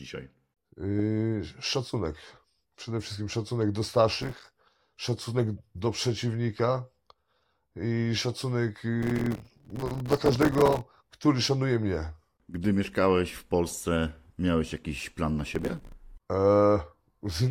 dzisiaj? Y, szacunek. Przede wszystkim szacunek do starszych, szacunek do przeciwnika i szacunek y, no, dla każdego, który szanuje mnie. Gdy mieszkałeś w Polsce, miałeś jakiś plan na siebie? Eee,